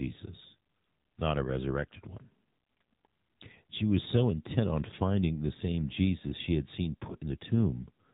Jesus, not a resurrected one. She was so intent on finding the same Jesus she had seen put in the tomb